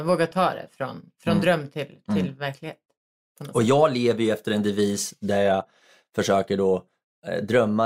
våga ta det från, från mm. dröm till, till mm. verklighet. Och jag lever ju efter en devis där jag försöker då eh, drömmare,